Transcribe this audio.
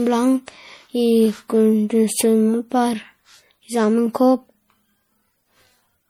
blang y guꞌn c̲h̲uꞌnnstsiꞌnma par izaꞌma nkob.